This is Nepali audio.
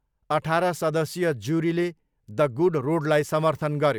अठार सदस्यीय जुरीले द गुड रोडलाई समर्थन गऱ्यो।